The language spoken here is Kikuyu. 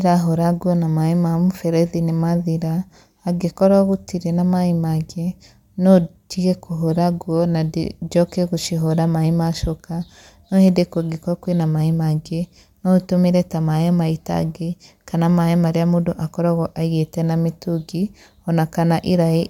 ndĩrahũra nguo na maaĩ ma mũberethi nĩmathira, angĩkorwo gũtirĩ na maaĩ mangĩ, no ndige kũhũra nguo na njoke gũcihũra maaĩ macoka no hĩndĩ kũngĩkrwo kwĩna maaĩ mangĩ no ũtũmĩre ta maaĩ ma itangi kana maaĩ marĩa mũndũ akoragwo aigĩte na mĩtũngi, ona kana iraĩ